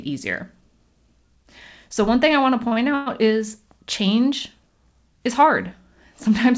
it easier. So, one thing I want to point out is change is hard. Sometimes